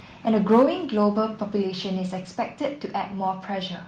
and a growing global population is expected to add more pressure